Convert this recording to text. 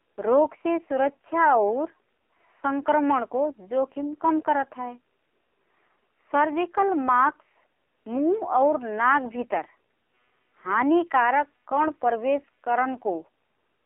रोगसे सुरक्षा और संक्रमणको जोखिम कम करत हए । सर्जिकल मास्क मुँह और नाक भितर हानिकारक कण प्रवेश करनको